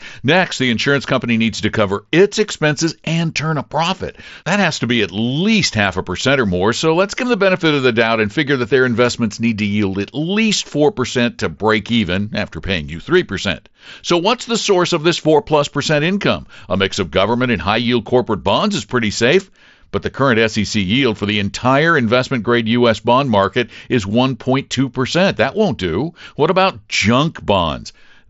Next, the insurance company needs to cover its expenses and turn a profit. That has to be at least half a percent or more, so let's give them the benefit of the doubt and figure that their investments need to yield at least 4% to break even after paying you 3%. So, what's the source of this 4 plus percent income? A mix of government and high yield corporate bonds is pretty safe, but the current SEC yield for the entire investment grade U.S. bond market is 1.2%. That won't do. What about junk bonds?